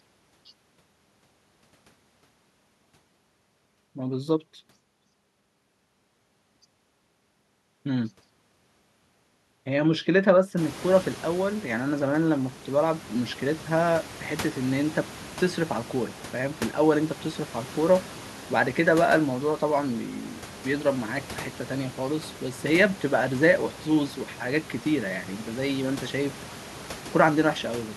ما بالظبط هي مشكلتها بس ان الكوره في الاول يعني انا زمان لما كنت بلعب مشكلتها في حته ان انت بتصرف على الكوره فاهم في الاول انت بتصرف على الكوره بعد كده بقى الموضوع طبعا بي... بيضرب معاك في حته تانية خالص بس هي بتبقى ارزاق وحظوظ وحاجات كتيره يعني انت زي ما انت شايف الكوره عندنا وحشه قوي